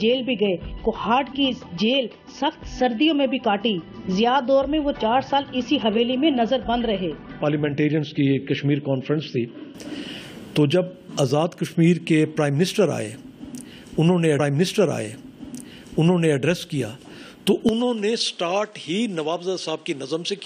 jail भी गए कुहाट की जेल सख्त सर्दियों में भी काटी जिया दौर में वो चार साल इसी हवेली में नजर बंद रहे पार्लियामेंटेरियंस की कश्मीर कॉन्फ्रेंस थी तो जब आज़ाद कश्मीर के प्राइम मिनिस्टर आए उन्होंने एड्रेस किया तो उन्होंने स्टार्ट ही नवाबजा साहब की नज़म से